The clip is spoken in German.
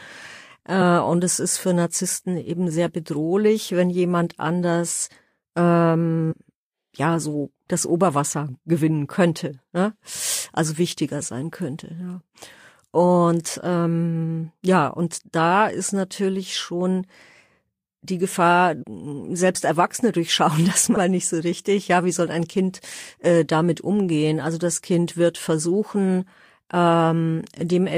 Äh, und es ist für Narzissten eben sehr bedrohlich, wenn jemand anders ähm, ja so das Oberwasser gewinnen könnte, ne? also wichtiger sein könnte. Ja. Und ähm, ja, und da ist natürlich schon die Gefahr, selbst Erwachsene durchschauen das manchmal nicht so richtig. Ja, wie soll ein Kind äh, damit umgehen? Also das Kind wird versuchen, ähm, dem